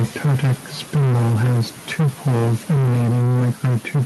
mitotic spindle has two poles emanating microtubules.